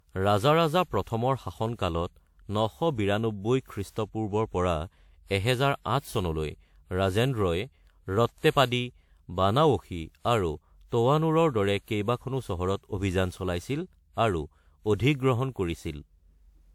ৰাজাৰাজা প্ৰথমৰ শাসনকালত ৯৯২ খ্ৰীষ্টপূৰ্বৰ পৰা ১০০৮ চনলৈ ৰাজেন্দ্ৰই ৰত্তেপাদি, বানাৱসী আৰু তোৱানুৰৰ দৰে কেইবাখনো চহৰত অভিযান চলাইছিল আৰু অধিগ্ৰহণ কৰিছিল।